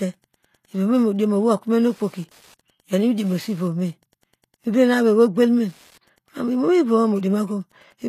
ivomme modioma owei ogbel me imono